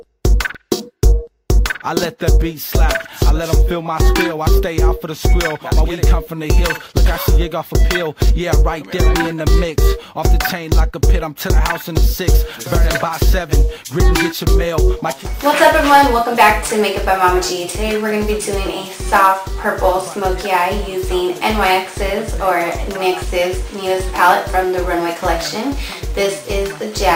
I let the beat slap. I let them feel my skill. I stay out for the squill. My weed come from the hills. Look, I see Yig off a pill. Yeah, right there, we in the mix. Off the chain like a pit. I'm to the house in the six. Burning by seven. Grit and get your mail. My What's up, everyone? Welcome back to Makeup by Momma Gee. Today, we're going to be doing a soft purple smoky eye using NYX's or NYX's newest palette from the Runway collection. This is the Jazz